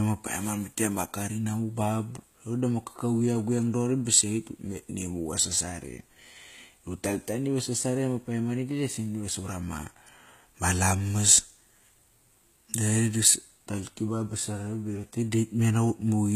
ama paiaman mat ktet ama kar inamuk ba. Mar dama kakauqi ya guveng doqori basaqi utmet nimuk iva sasare. Utal ktiani va sasare ama paiamanini savarama lamas roqote da etmena utmuqi.